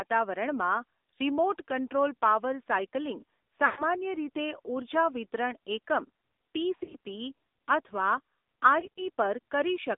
વાતાવરણમાં, remote control power cycling સામાન્ય રીતે ઉર્જા વિતરણ એકમ, ટીસીપી અથવા આઈપી પર કરી